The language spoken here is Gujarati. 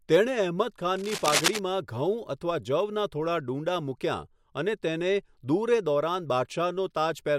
તેણે અહમદ ખાનની પાઘડીમાં ઘઉં અથવા જવની થોડા ડૂંડાં મૂક્યા અને તેને દુર એ દૌરાન બાદશાહનો તાજ